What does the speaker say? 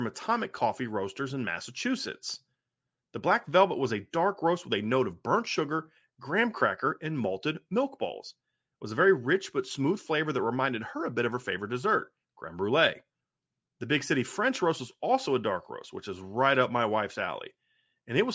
Atomic Coffee Roasters in Massachusetts. The Black Velvet was a dark roast with a note of burnt sugar, graham cracker, and malted milk balls was a very rich but smooth flavor that reminded her a bit of her favorite dessert, creme brulee. The Big City French roast was also a dark roast, which is right up my wife's alley. And it was